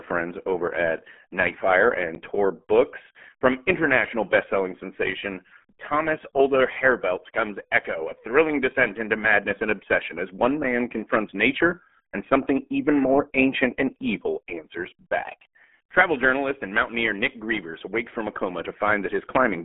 friends over at Nightfire and Tor Books from international best-selling sensation Thomas Olde Heuvelt comes Echo, a thrilling descent into madness and obsession as one man confronts nature and something even more ancient and evil answers back. Travel journalist and mountaineer Nick Grevers awakes from a coma to find that his climbing